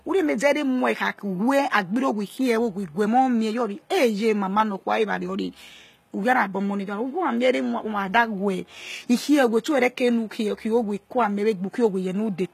who re he meze here enemioa who kha weh agbirogho he khie o̱ weh he gue emoh mie he your eyeh mama norkhwa ira re or ri who ya na bi omoh ni vhia who ra mie ere ewa ma kha da weh he khie owe tsou re re ke re nu khie owe he kuwe ameh your egbe who khie owe he yenu detor